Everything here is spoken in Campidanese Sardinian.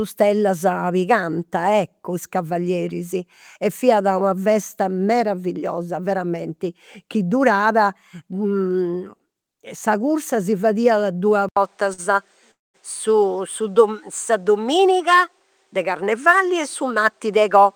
stellas pigant eccu is cavallieris. E fiat una festa meravilliosa, veramenti, chi durat sa cursa si fadiat duas bortas, su su sa dominiga de carnevali e su martis de gò.